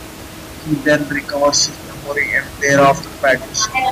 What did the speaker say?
He then recovers his memory and thereafter battles to